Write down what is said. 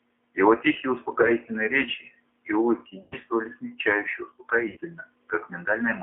Его тихие успокоительные речи и улыбки действовали смягчающе успокоительно, как миндальное